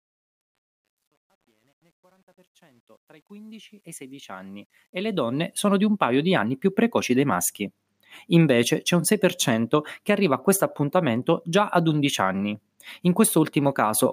in cui si fa sesso avviene nel 40% tra i 15 e i 16 anni e le donne sono di un paio di anni più precoci dei maschi. Invece c'è un 6% che arriva a questo appuntamento già ad 11 anni. In quest'ultimo caso,